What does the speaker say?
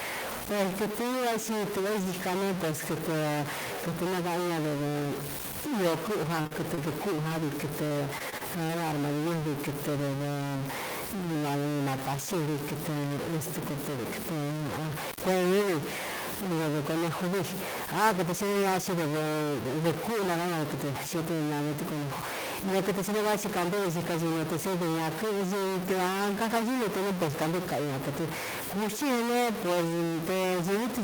Puēs kɨ̄tɨ̄ i váꞌá ci tuꞌa é xika ne pues kɨtɨ kɨtɨ nákaꞌán ñadɨvɨ iō kúꞌu jan kɨtɨ dukúꞌu á vi kɨtɨ nakaꞌan ñá armadiíovi kɨtɨ dɨvɨnanɨimapati vi kɨtɨ n stkuɨvkɨɨ ñāꞌa kueen ñú vi dɨvɨ koneju vi á kɨtɨ xenɨ ñaꞌa i dɨvɨ dukúꞌu nakaꞌán ña vi kɨɨ ti éte nane tɨkonejo ne kɨtɨ chene váꞌa xhi kantɨꞌɨ xika xinu tɨ sé de ñākɨꞌɨn te ñāa kakaxí nu tɨ nɨ pues kāntɨꞌɨ kaꞌi ña kɨ̄tɨ kūtí e ne pus te cīní tɨ